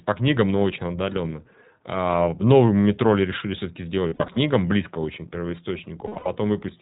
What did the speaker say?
по книгам, но очень отдаленно. А, новый Мумитроли решили все-таки сделать по книгам, близко очень к первоисточнику, а потом